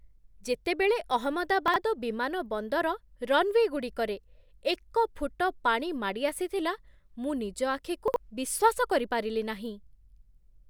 ଯେତେବେଳେ ଅହମ୍ମଦାବାଦ ବିମାନ ବନ୍ଦର ରନୱେ ଗୁଡ଼ିକରେ ଏକ ଫୁଟ ପାଣି ମାଡ଼ି ଆସିଥିଲା, ମୁଁ ନିଜ ଆଖିକୁ ବିଶ୍ୱାସ କରିପାରିଲି ନାହିଁ ।